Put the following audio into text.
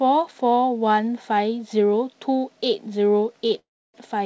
four four one five zero two eight zero eight five